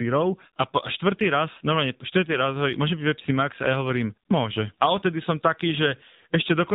zero a po, štvrtý raz, normálne štvrtý raz hovorí, môže byť Pepsi Max a ja hovorím, môže. A odtedy som taký, že ešte